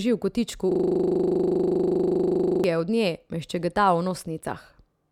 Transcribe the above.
drži v kotičku vije od nje, me ščegeta v nosnicah.